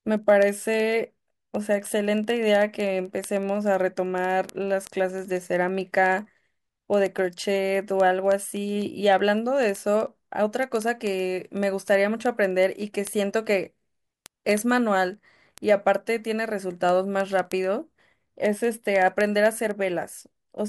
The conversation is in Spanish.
me parece, o sea, excelente idea que empecemos a retomar las clases de cerámica o de crochet o algo así. Y hablando de eso, a otra cosa que me gustaría mucho aprender y que siento que es manual y aparte tiene resultados más rápido, es este aprender a hacer velas. O